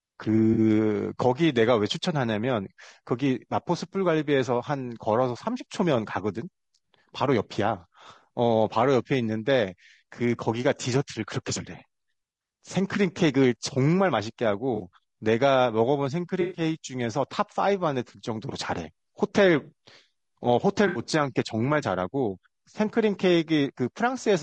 그 거기 내가 왜 추천하냐면 거기 마포 숯불갈비에서 한 걸어서 30초면 가거든. 바로 옆이야. 어, 바로 옆에 있는데 그 거기가 디저트를 그렇게 잘해. 생크림 케이크를 정말 맛있게 하고 내가 먹어본 생크림 케이크 중에서 탑5 안에 들 정도로 잘해. 호텔 어, 호텔 못지않게 정말 잘하고 생크림 케이크 그 프랑스에서